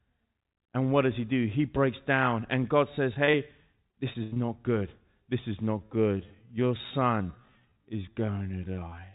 And what does he do? He breaks down, and God says, Hey, this is not good. This is not good. Your son is going to die.